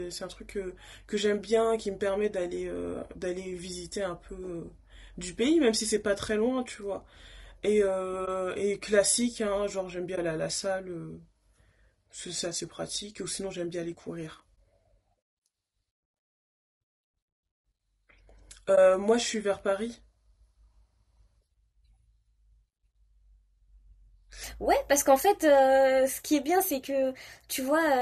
c'est un truc que, que j'aime bien, qui me permet d'aller euh, d'aller visiter un peu euh, du pays, même si c'est pas très loin, tu vois. Et, euh, et classique, hein, genre j'aime bien aller à la salle, euh, c'est c'est assez pratique, ou sinon j'aime bien aller courir. Euh, moi je suis vers Paris. Ouais, parce qu'en fait, euh, ce qui est bien, c'est que tu vois,